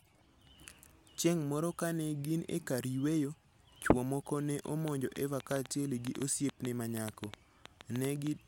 Chieng' moro kane gin e kar yueyo, chwo moko ne omonjo Eva kaachiel gi osiepne ma nyako, ne